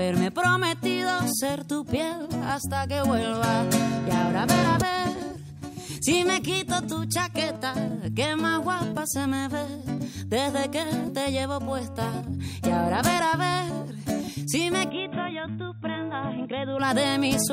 haberme prometido ser tu piel hasta que vuelva. Y ahora ver a ver si me quito tu chaqueta, que más guapa se me ve desde que te llevo puesta. Y ahora a ver, a ver, si me quito yo tus prendas, incrédula de mi